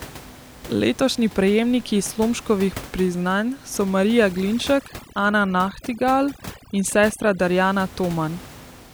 Letošnji prejemniki Slomškovih priznanj so Marija Glinšek, Ana Nahtigal in sestra Darjana Toman.